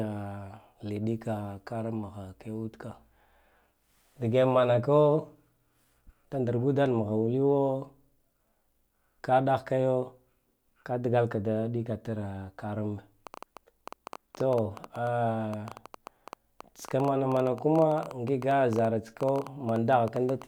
liɗika kara mghakeyud ka dgemanako nda ndrgud mgha wuliwo ka ɗahkayo ka dgal ka da ɗikata karambe to tska mana mana kuma angiga zaras ka man digha kanda